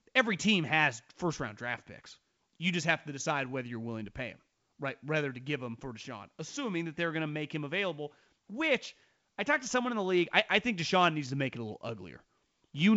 Every team has first round draft picks. You just have to decide whether you're willing to pay them, right? Rather to give them for Deshaun, assuming that they're going to make him available, which I talked to someone in the league. I, I think Deshaun needs to make it a little uglier. You